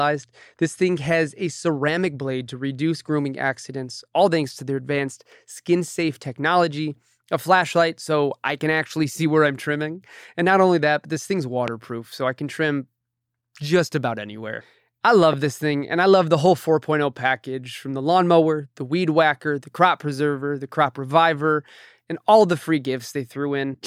realized. This thing has a ceramic blade to reduce grooming accidents, all thanks to their advanced skin safe technology a flashlight so I can actually see where I'm trimming. And not only that, but this thing's waterproof, so I can trim just about anywhere. I love this thing, and I love the whole 4.0 package from the lawnmower, the weed whacker, the crop preserver, the crop reviver, and all the free gifts they threw in.